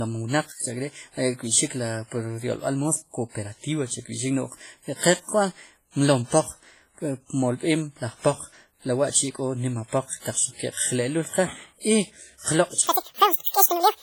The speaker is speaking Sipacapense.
mlom wnaq kcha'kri' are'kb'i'xik pur yolb'al moos kooperativa cha kb'i'xik no'j qe qb'an mlom poq pmlomb'en laj poq le wa'chi'k'o nima poq taq xuq ke'q jle'lul qe i xtiq loq' qe chik chi' jrub' tk'yex qe'n ulew